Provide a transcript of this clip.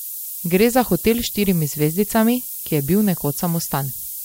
Gre za hotel s štirimi zvezdicami, ki je bil nekoč samostan.